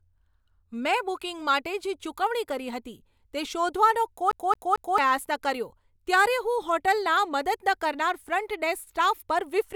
મેં બુકિંગ માટે જે ચૂકવણી કરી હતી તે શોધવાનો કોઈ પ્રયાસ ન કર્યો ત્યારે હું હોટલના મદદ ન કરનાર ફ્રન્ટ ડેસ્ક સ્ટાફ પર વિફર્યો